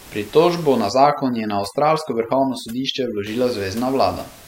Pritožbo na zakon je na avstralsko vrhovno sodišče vložila zvezna vlada.